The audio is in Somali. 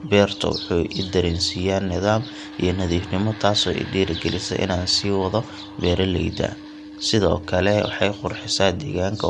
beerto wuxuu i dareensiyaa nidaam iyo nadiifnimo taasoo i dhiirrigelisa inaan sii wado beeraleyda. Sidoo kale, waxay qurxisaa deegaanka